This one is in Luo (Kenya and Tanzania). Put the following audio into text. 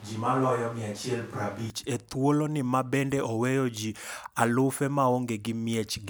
ji maloyo 150 e thuolo ni ma bende oweyo ji alufe maonge gi miechgi.